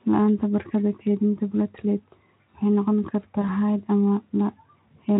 La'aanta barkadda kaydinta platelet waxay noqon kartaa hidde ama la